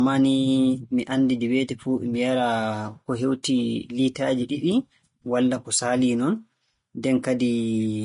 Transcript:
Ammaa ni mi anndi nde weeti fuu e mi yara ko liitaaji ɗiɗi walla ko saalii non. Nden kadi